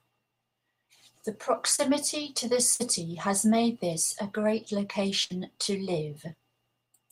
The proximity to the City has made this a great location to live.